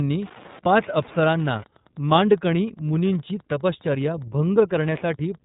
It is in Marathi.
त्यांनी पाच अप्सरांना मांडकणी मुनींची तपश्चर्या भंग करण्यासाठी